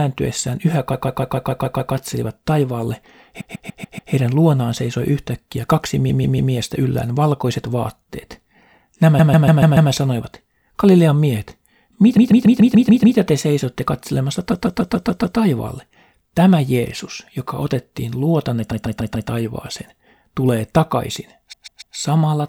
etääntyessään yhä katselivat taivaalle, heidän luonaan seisoi yhtäkkiä kaksi miestä yllään valkoiset vaatteet. Nämä sanoivat, Galilean miehet, mitä te seisotte katselemassa taivaalle? Tämä Jeesus, joka otettiin luotanne taivaaseen, tulee takaisin samalla